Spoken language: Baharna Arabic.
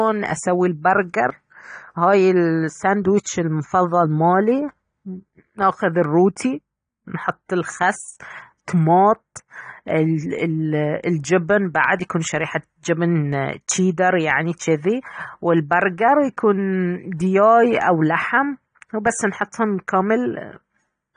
اسوي البرجر هاي الساندويتش المفضل مالي ناخذ الروتي ونحط الخس طماط الجبن بعد يكون شريحة جبن تشيدر يعني جذي والبرجر يكون دياي أو لحم وبس نحطهم كامل